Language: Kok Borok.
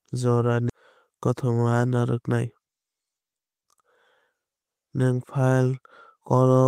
jorani kokhuma narwknai. Nwng file kolok